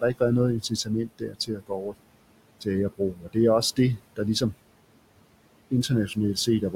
der ikke været noget incitament der til at gå over til agerbruget. Og det er også det, der ligesom internationalt set er